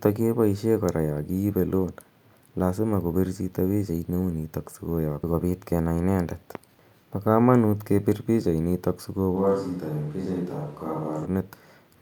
kepaishe kora ya kiipe loan, lasima kopir chito pichait neu nitani sikoyakta asikopit kenai inendet. Pa kamanut kepir pichainitok asikopar chito is ng' pichait ap kaparunet